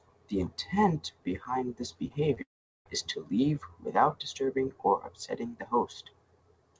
The intent behind this behaviour is to leave without disturbing or upsetting the host.